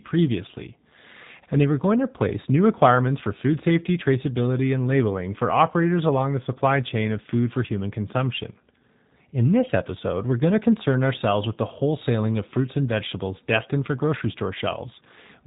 previously. And they were going to place new requirements for food safety, traceability, and labeling for operators along the supply chain of food for human consumption. In this episode, we're going to concern ourselves with the wholesaling of fruits and vegetables destined for grocery store shelves,